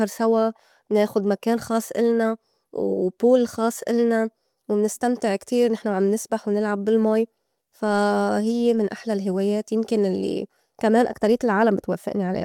سوا ناخُد مكان خاص إلنا و pool خاص إلنا ونستمتع كتير نحن وعم نسبح ونلعب بالمي فا هيّ من أحلى الهوايات يمكن الّي كمان أكتريّة العالم بتوافئني